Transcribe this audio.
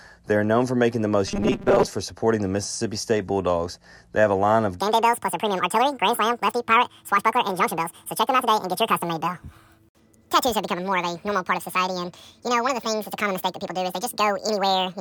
They are known for making the most unique bells for supporting the Mississippi State Bulldogs. They have a line of game day bells, plus their premium artillery, grand slam, lefty, pirate, swashbuckler, and junction bells. So check them out today and get your custom made bell. Tattoos have become more of a normal part of society and you know, one of the things that's a common mistake that people do is they just go anywhere, you